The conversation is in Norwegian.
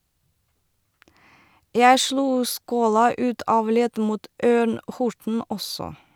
- Jeg slo skåla ut av ledd mot Ørn-Horten også.